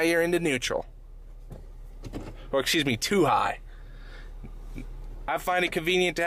you're into neutral. Or excuse me, two high. I find it convenient to